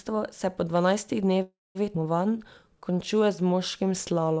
se po dvanajstih dnevih tekmovanj končuje z moškim slalomom.